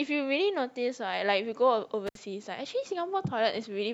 if you really notice right like if you go over overseas right actually Singapore toilet is really